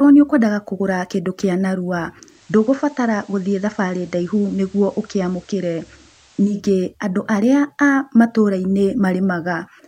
nĩ ũkwendaga kũgũra kĩndũ kĩa narua, ndũgũbatara gũthiĩ thabarĩ ndaihu nĩgwo ũkĩamũkĩre. Ningĩ, andũ arĩa a matũra-inĩ marĩmaga,